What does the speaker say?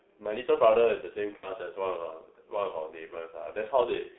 my little brother is the same class as one of our one of our neighbours ah that's how they